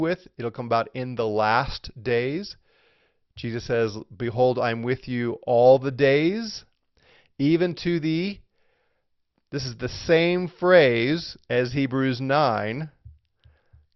with, it'll come about in the last days. Jesus says, Behold, I'm with you all the days, even to the. This is the same phrase as Hebrews 9,